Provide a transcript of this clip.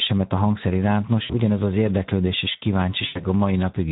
a hangszer iránt, nos ugyanez az érdeklődés és kíváncsiság a mai napig is